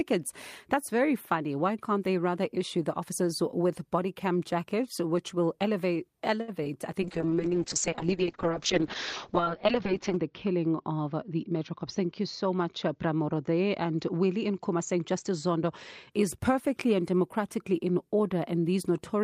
That's very funny. Why can't they rather issue the officers with body cam jackets, which will elevate elevate, I think you're meaning to say alleviate corruption while elevating the killing of the Metro cops. Thank you so much, uh, There And Willie Nkuma saying Justice Zondo is perfectly and democratically in order, and these notorious